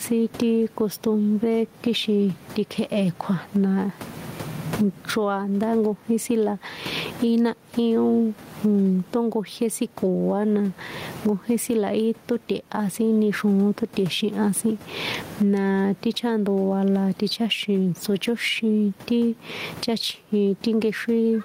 sin ti costumbre kixin tikjehe kjua̱jna ichro a ndá nkojín sin la i nahí ó nnn tonkojie sin koa̱ na nkojín sin la i toteha sin ni xroon totexiha sin na ti chaandoa la ticháxi̱n tsochóxin ti cháchjin ti nkexri